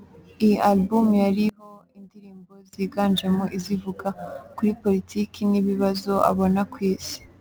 Iyi album yariho indirimbo ziganjemo izivuga kuri politiki n’ibibazo abona ku Isi.